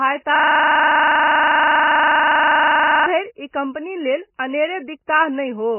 सहायता जाधरि ई कम्पनी लेल, 'अनेरे दिकताह' नहि हो।